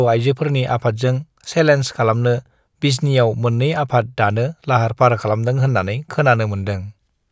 आइजोफोरनि आफातजों सेलेन्ज खालामनो बिजनीयाव मोत्रै आफाद दानो लाहार फाहार खालामदों होनानै खोनानो मोन्दों